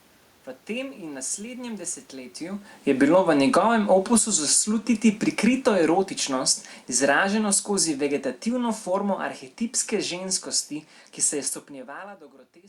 V tem in naslednjem desetletju je bilo v njegovem opusu zaslutiti prikrito erotičnost, izraženo skozi vegetativno formo arhetipske ženskosti, ki se je stopnjevala do groteskne